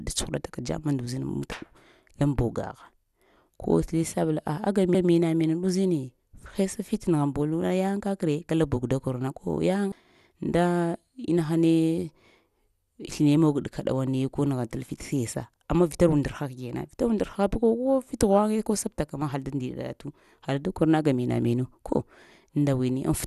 da tsuhurataka jamma dnda uzina laŋ bogagha, ko saysəblo aga mena-menen uzini hesa fit nəghaboluna yaŋa kakre ka laŋ bogə da korna, koh yaŋa nda inahane sləne mog'ɗe kɗawa naye kol nəghatal fit hesa, amma vita unndarha kena vita unndarha ka buwo ko fit ghwaŋe ko sabtaka ma hal da ndiɗaɗatu hal da kor na aga mena-menu-ko indawini aŋ